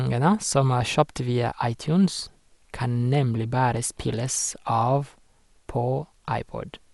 som er kjøpt via iTunes, kan nemlig bare spilles av på iPod.